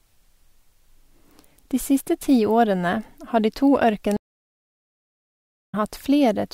De siste tiårene har de to ørkenlandene hatt flere